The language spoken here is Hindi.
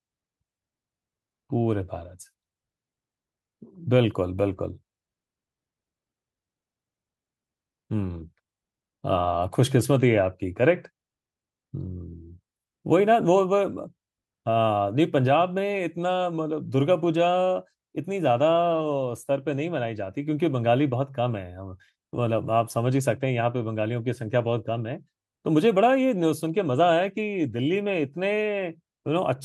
पूरे भारत से बिल्कुल बिल्कुल हम्म हाँ खुशकिस्मती है आपकी करेक्ट हम्म वही ना वो वो- हाँ नहीं पंजाब में इतना मतलब दुर्गा पूजा इतनी ज्यादा स्तर पे नहीं मनाई जाती क्योंकि बंगाली बहुत कम है हम मतलब आप समझ ही सकते हैं यहाँ पे बंगालियों की संख्या बहुत कम है तो मुझे बड़ा ये न्यूज़ सुन के मजा आया कि दिल्ली में इतने यू नो अच्छे